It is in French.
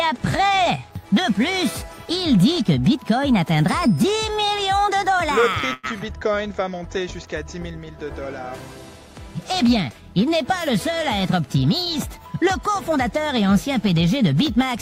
après. De plus, il dit que Bitcoin atteindra 10 millions de dollars. Le du Bitcoin va monter jusqu'à 10 000 de dollars. Eh bien, il n'est pas le seul à être optimiste. Le cofondateur et ancien PDG de Bitmax,